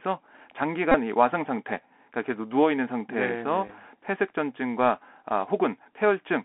장기간 이 와상 상태, 그러니까 계속 누워 있는 상태에서 네, 네 폐색전증과 아, 혹은 폐혈증